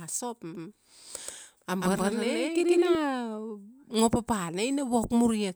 sop, abarana kirina ngo papa. Na ina vokmuria